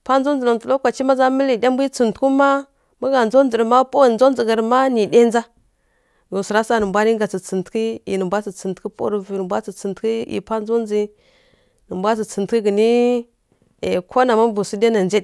pwa ndondzi nǝ za mǝlǝ ɗya, pwa ndondzi kimbǝ nontǝ lokaci ma za mǝlǝ ɗya mbwi tsǝghǝtǝghǝw ma, ma gha ndzondzi rǝ ma pawa ndzondzi ƙhǝi rǝ ma nǝ ɗya ndza, ghǝzǝ swara sa nǝ mbwa rǝnka tsǝtsǝghǝtǝghǝ, ˈyi nǝ mbwa tsǝtsǝghǝtǝghǝ pawa rǝ vǝ nǝ mbwa tsǝtsǝghǝtǝghǝ ˈyi pwa ndzondzi nǝ mbwa tsǝtsǝghǝtǝghǝ ghǝnǝ ko nama mbǝ swu dai na ndza